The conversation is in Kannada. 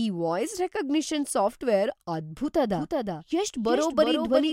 ಈ ವಾಯ್ಸ್‌ ರಿಕಗ್ನಿಷನ್‌ ಸಾಫ್ಟವೇರ್‌ ಅದ್ಭುತ್‌ ಅದ! ಎಷ್ಟ್ ಬರೊಬ್ಬರಿ ಧ್ವನಿ